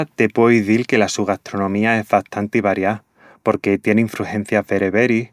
te pueu izil que la su gastronomía es bastanti variá porque tien infrugencias bereberis,